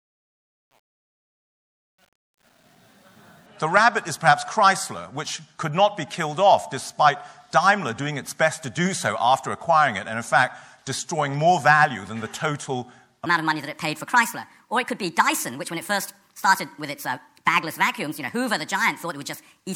or perhaps not. The rabbit is perhaps Chrysler, which could not be killed off despite Daimler doing its best to do so after acquiring it, and in fact, destroying more value than the total amount of money that it paid for Chrysler. Or it could be Dyson, which when it first started with its uh, bagless vacuums, you know, Hoover the giant thought it would just eat